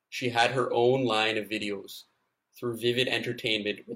She had her own line of videos through Vivid Entertainment with